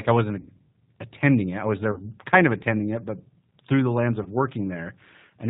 like I wasn't attending it. I was there kind of attending it, but through the lens of working there. And